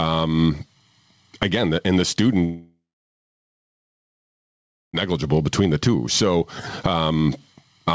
Um, again, the, and the students negligible between the two. So um, I